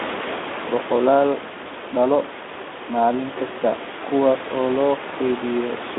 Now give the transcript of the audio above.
boqolaal dhalo maalin kasta, kuwaas oo loo qaybiyo